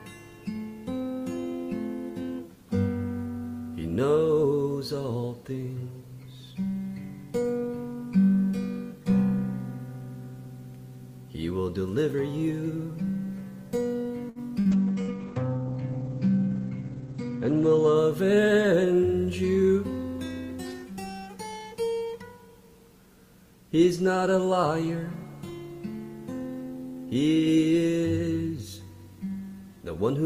He knows all things. He will deliver you. and will avenge you. He's not a liar, he is the one who